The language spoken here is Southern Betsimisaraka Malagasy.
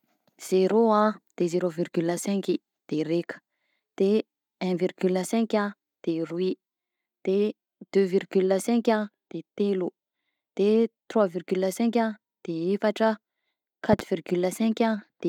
Zero a, de zero virgule cinq, de raika, de un virgule cinq a de roy, deux virgule cinq a de telo, trois virgule cinq a de efatra, quatre virgule cinq a